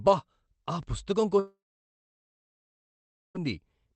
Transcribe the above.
ఆ పుస్తకం అయ్యింది.